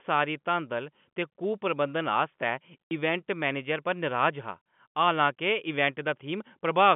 सारी धांदल ते कुप्रबंधन आस्तै इवेंट मैनेजर पर नराज हा, हालां-के इवेंट दा थीम